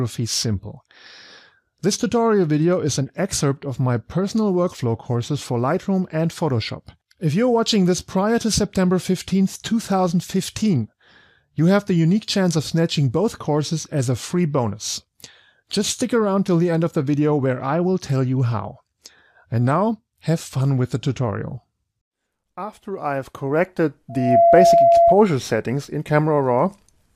simple. This tutorial video is an excerpt of my personal workflow courses for Lightroom and Photoshop. If you're watching this prior to September 15, 2015, you have the unique chance of snatching both courses as a free bonus. Just stick around till the end of the video where I will tell you how. And now, have fun with the tutorial. After I have corrected the basic exposure settings in Camera Raw,